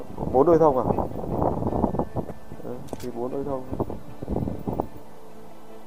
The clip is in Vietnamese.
bốn đôi thông à ừ, thì bốn đôi thông